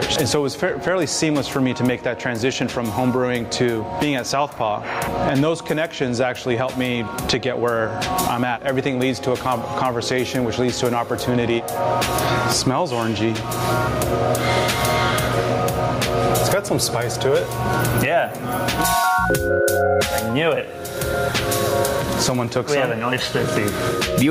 And so it was fa fairly seamless for me to make that transition from home brewing to being at Southpaw. And those connections actually helped me to get where I'm at. Everything leads to a conversation, which leads to an opportunity. It smells orangey. It's got some spice to it. Yeah. I knew it. Someone took we some. We have an oyster thief. The